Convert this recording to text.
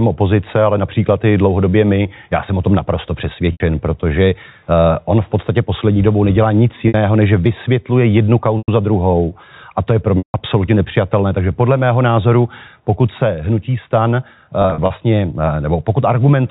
opozice, ale například i dlouhodobě my. Já jsem o tom naprosto přesvědčen, protože uh, on v podstatě poslední dobou nedělá nic jiného, než že vysvětluje jednu kauzu za druhou. A to je pro mě absolutně nepřijatelné. Takže podle mého názoru, pokud se hnutí stan uh, vlastně, uh, nebo pokud argumentovalo